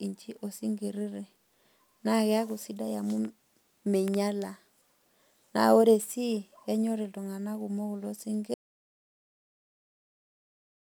isinkirir naa keaku sidai amu meinyala, naa ore sii enyol iltung'ana kulo sinkirir